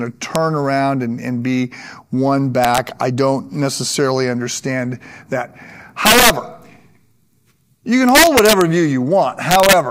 going to turn around and, and be won back. I don't necessarily understand that. However, you can hold whatever view you want. However,